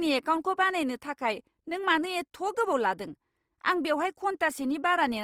एकाउन्टखौ बानायनो थाखाय नों मानो एथ' गोबाव लादों? आं बेवहाय घन्टासेनि बारा नेना